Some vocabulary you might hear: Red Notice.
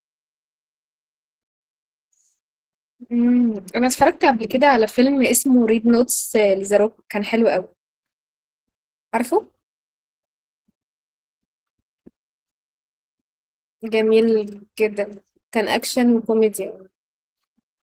مم، انا اتفرجت قبل كده على فيلم اسمه ريد نوتس لذا روك كان حلو قوي عارفه جميل جدا كان اكشن وكوميدي